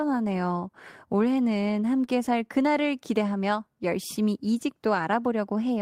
허전하네요. 올해는 함께 살 그날을 기대하며 열심히 이직도 알아보려고 해요.